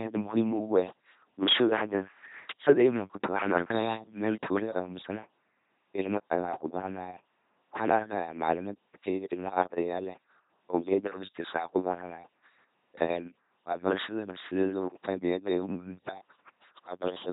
aad muhiim ogu eh bulshaada daxdedha sitha imuqato waxan arki haya meel tula eh misana ilma ee wax kubarani hayan waxana arki haya macalimad oo ardeyal eh oo geed hostis wax ku baranaya ee wax barashadana sithedawa aad iyo aad ayey u muhiim u tahay wax barashadu